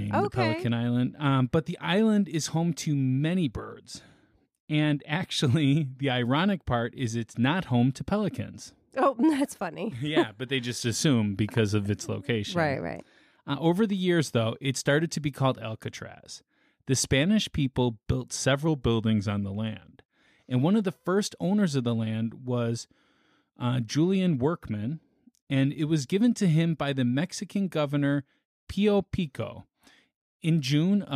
okay. the Pelican Island. Um, but the island is home to many birds. And actually, the ironic part is it's not home to pelicans. Oh, that's funny. yeah, but they just assume because of its location. Right, right. Uh, over the years, though, it started to be called Alcatraz. The Spanish people built several buildings on the land. And one of the first owners of the land was uh, Julian Workman, and it was given to him by the Mexican governor Pio Pico in June